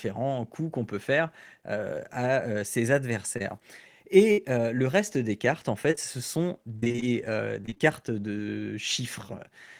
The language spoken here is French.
différents coups qu'on peut faire à ses adversaires. Et euh, le reste des cartes, en fait, ce sont des, euh, cartes de chiffres